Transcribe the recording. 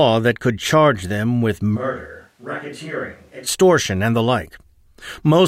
that could charge them with murder, racketeering, extortion, and the like. Most